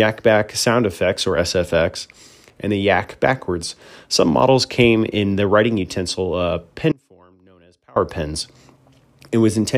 Yak Back Sound Effects or SFX, and the Yak Backwards. Some models came in the writing utensil uh, pen power pens. It was intended